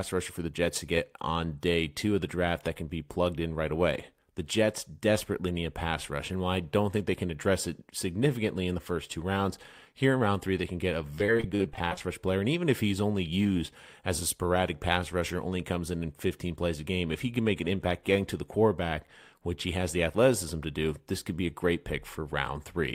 rusher for the Jets to get on day two of the draft that can be plugged in right away. The Jets desperately need a pass rush, and while I don't think they can address it significantly in the first two rounds, here in round three they can get a very good pass rush player, and even if he's only used as a sporadic pass rusher, only comes in in 15 plays a game, if he can make an impact getting to the quarterback, which he has the athleticism to do, this could be a great pick for round three.